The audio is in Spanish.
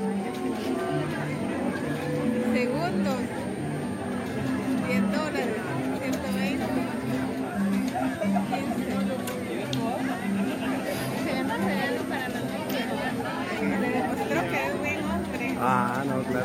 Segundos. 10 dólares. 120. 15. Se regalo para la Le demostró que es buen Ah, no, claro